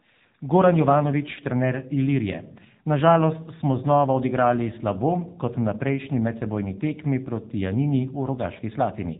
Goran Jovanovič, trener Ilirije: "Na žalost smo znova odigrali slabo kot na prejšnji medsebojni tekmi proti Janini v Rogaški Slatini.